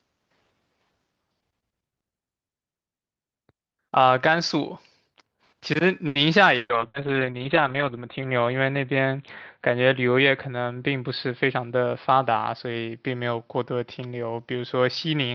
啊、甘肃。其实宁夏也有，但是宁夏没有怎么停留，因为那边感觉旅游业可能并不是非常的发达，所以并没有过多的停留。比如说西宁